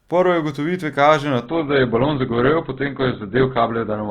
Prve ugotovitve kažejo na to, da je balon zagorel, potem ko je zadel kable